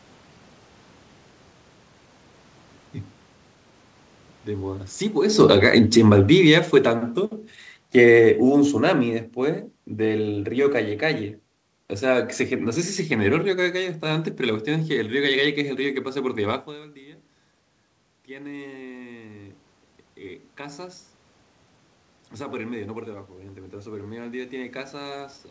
De moda. Sí, pues eso, acá en, en Valdivia fue tanto que hubo un tsunami después del río Calle Calle. O sea, que se gen- no sé si se generó el río Calle Calle hasta antes, pero la cuestión es que el río Calle Calle, que es el río que pasa por debajo de Valdivia, tiene eh, eh, casas, o sea, por el medio, no por debajo, evidentemente, pero por el medio de Valdivia, tiene casas